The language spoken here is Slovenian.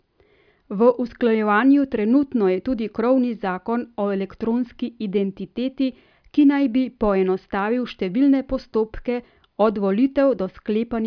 V usklajevanju trenutno je tudi krovni zakon o elektronski identiteti, ki naj bi poenostavil številne postopke, od volitev do sklepanja